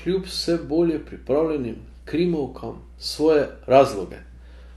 kljub vse bolje pripravljenim krimovkam svoje razloge.